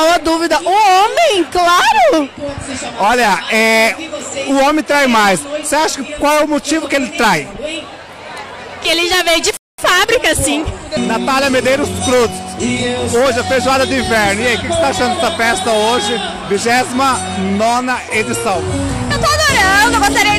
qual a dúvida? O homem, claro! Olha, é, o homem trai mais. Você acha que qual é o motivo que ele trai? porque ele já veio de fábrica, assim. Natália Medeiros Cruz, hoje a é feijoada de inverno. E aí, o que você está achando dessa festa hoje, 29 edição? Eu tô adorando, gostaria